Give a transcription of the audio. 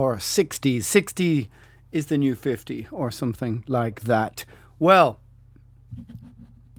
our 60s? 60 is the new 50 or something like that. Well,